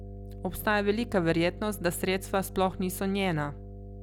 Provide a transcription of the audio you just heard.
Obstaja velika verjetnost, da sredstva sploh niso njena.